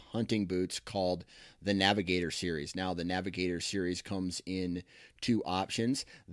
hunting boots called the Navigator Series. Now, the Navigator Series comes in two options